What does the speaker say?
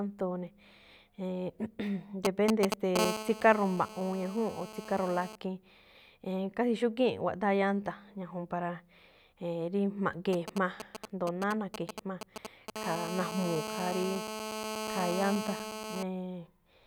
yánto̱o̱ ne̱, e̱e̱n, depende este̱e̱, tsí carro mba̱ꞌu̱un ñajúu̱nꞌ o tsí carro lakiin. E̱e̱n, casi xúgíi̱nꞌ waꞌdáa̱ llanta, ñajuun para, e̱e̱n, rí ma̱ꞌgee̱ jmáa̱, jndo náá máꞌ e̱ke̱e̱ jmáa̱. Khaa najmuu̱ khaa rí, khaa llanta. E̱e̱n,